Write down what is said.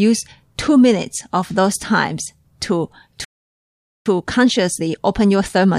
use two minutes of those times to to consciously open your thermos